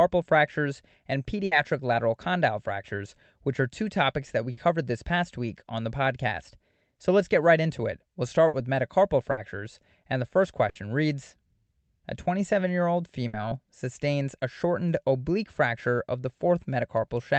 fractures and pediatric lateral condyle fractures, which are two topics that we covered this past week on the podcast. So let's get right into it. We'll start with metacarpal fractures, and the first question reads A 27 year old female sustains a shortened oblique fracture of the fourth metacarpal